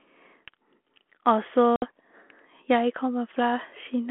Og så jeg kommer fra Kina.